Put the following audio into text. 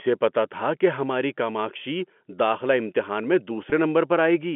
کسے پتہ تھا کہ ہماری کاماکشی داخلہ امتحان میں دوسرے نمبر پر آئے گی؟